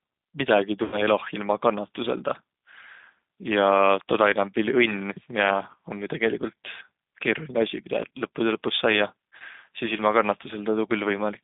midägi ei eloh ilma kannatusõldaq. Ja toda inämb viil õnn, miä om jo tegeligult keerolinõ asi, midä lõppudõ lõppus saiaq, sis ilma kannatusõldaq tuu küll võimalik